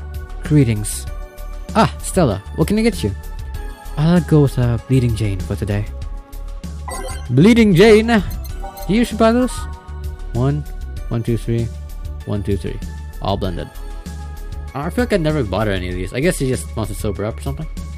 Greetings. Ah, Stella, what can I get you? I'll go with uh, Bleeding Jane for today. Bleeding Jane? Do you should buy those? One, one, two, three, one, two, three. All blended. I feel like I never bought her any of these. I guess he just wants to sober up or something.